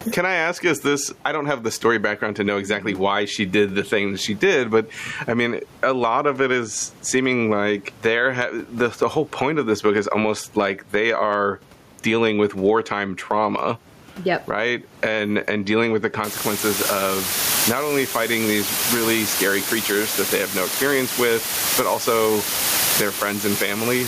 Can I ask, is this, I don't have the story background to know exactly mm-hmm. why she did the thing that she did, but I mean, a lot of it is seeming like there, ha- the, the whole point of this book is almost like they are dealing with wartime trauma. Yep. Right. And, and dealing with the consequences of, not only fighting these really scary creatures that they have no experience with, but also their friends and family